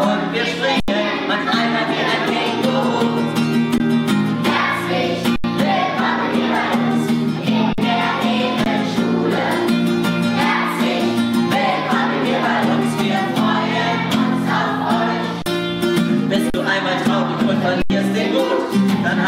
und wir springen, man treibt wie ein Känguru. Bist du einmal traurig und verlierst den Mut, dann